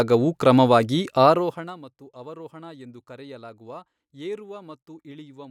ರಾಗವು ಕ್ರಮವಾಗಿ ಆರೋಹಣ ಮತ್ತು ಅವರೋಹಣ ಎಂದು ಕರೆಯಲಾಗುವ ಏರುವ ಮತ್ತು ಇಳಿಯುವ